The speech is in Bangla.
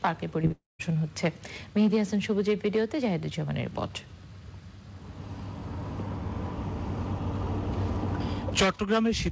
পার্কের পরিবেশ দূষণ হচ্ছে মেহেদি হাসান সবুজের ভিডিওতে জাহেদুজ্জামানের রিপোর্ট চট্টগ্রামের